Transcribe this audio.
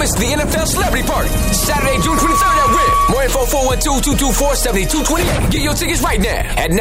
miss the NFL Celebrity Party. Saturday, June 23rd at Red. More info 412-224-7228. Get your tickets right now at